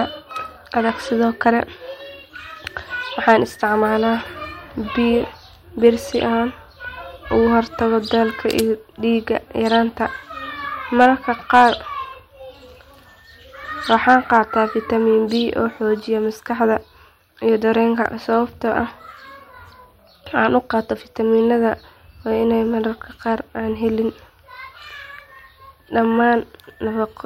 adag sidoo kale waxaan isticmaalaa bir si aan uga hortago daalka iyo dhiig yaraanta mararka qaar waxaan qaataa fitamiinka bi oo xoojiya maskaxda iyo dareenka sababta aan u qaato fitamiinadaan waa in mararka qaar aanan helin dhammaan